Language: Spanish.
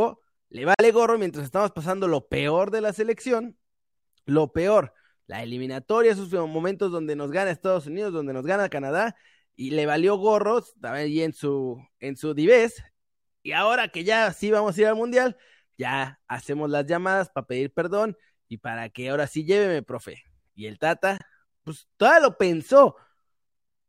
le vale gorro mientras estamos pasando lo peor de la selección, lo peor, la eliminatoria, esos momentos donde nos gana Estados Unidos, donde nos gana Canadá, y le valió gorros, también en su, en su divés, y ahora que ya sí vamos a ir al Mundial, ya hacemos las llamadas para pedir perdón y para que ahora sí lléveme, profe. Y el Tata, pues todo lo pensó,